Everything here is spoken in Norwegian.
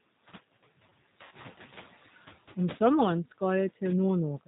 Om sommeren skal jeg til Nord-Norge.